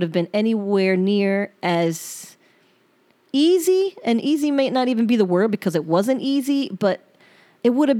have been anywhere near as easy. And easy may not even be the word because it wasn't easy, but it would have